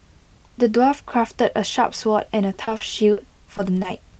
the dwarf crafted A sharp sword and A tough shield for the knight